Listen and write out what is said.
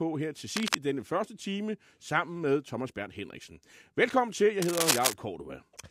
på her til sidst i denne første time, sammen med Thomas Bernd Henriksen. Velkommen til, jeg hedder Jarl Cordova.